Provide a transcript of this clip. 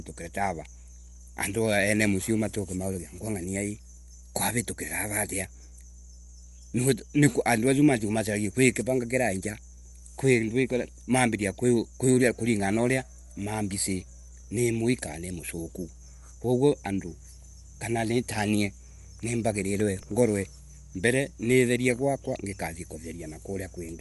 navitukira ta ava ene mucii uu matigue mauragie angwe ng’ania ii avitukira ta ava atya nik niko kwi kivangakirai nja kwi ki mambiririe kwiruria kuringana na uria mambisi. Ni mwii kana ni mosoku, koguo andu, kana nie tanie nimbagirirwe nitherie kwaka, ngikathiikutheria nakuria kwingi